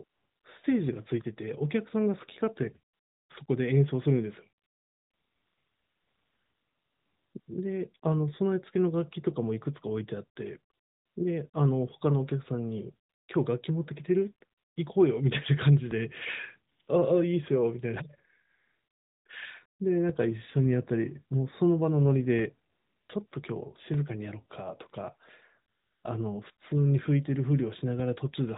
ステージがついてて、お客さんが好き勝手そこで演奏するんですよ。で、あの、備え付けの楽器とかもいくつか置いてあって、で、あの、他のお客さんに、今日楽器持ってきてる行こうよ、みたいな感じで、ああ、いいっすよ、みたいな。で、なんか一緒にやったり、もうその場のノリで、ちょっと今日静かにやろうか、とか、あの、普通に吹いてるふりをしながら途中で